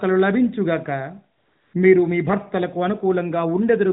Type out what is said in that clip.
భర్తలు లభించుగాక మీరు మీ భర్తలకు అనుకూలంగా ఉండెదురుగా